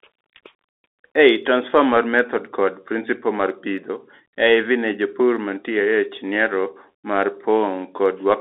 ei transfer mar method kod principle mar pidho AIVs ne jopur mantie ei chenro mar puonj kod